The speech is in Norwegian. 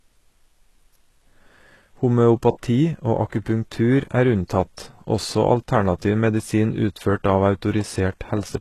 Homøopati og akupunktur er unntatt, også alternativ medisin utført av autorisert